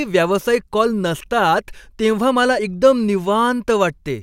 व्यावसायिक कॉल नसतात तेव्हा मला एकदम निवांत वाटते.